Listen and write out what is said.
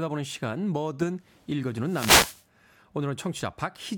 들여다보는 시간, 뭐든 읽어주는 남자. 오늘은 청취자 박희정님이